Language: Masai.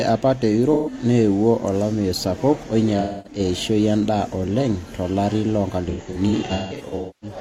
apa te Europe neeuwo olameyu sapuk oinyala eishoi endaa oleng to lari loo nkalifuni are o uni.